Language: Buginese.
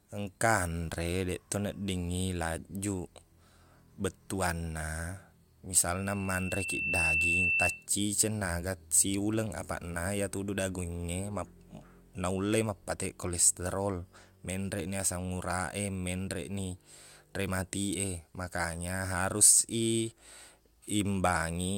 Engka anre deq to na ding i laqjuq. Bettuangna, misalna manrekiq daging, tacciceng na aga siuleng. Apaqna, iyatu udu daging e, map- naulle mappateq kolestrol, menreqni asam uraq e, menreqni rematik e. Makanya harus i imbangi